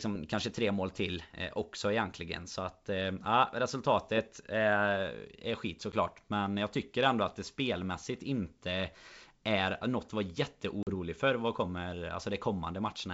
Liksom kanske tre mål till eh, också egentligen Så att eh, ja, resultatet eh, är skit såklart Men jag tycker ändå att det spelmässigt inte är något att vara jätteorolig för vad kommer, alltså de kommande matcherna